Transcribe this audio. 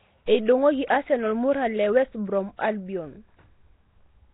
Eidongoki Arsenal muran le West Brom Albion.